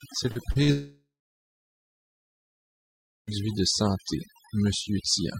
C’est le président produits de santé, monsieur Tian.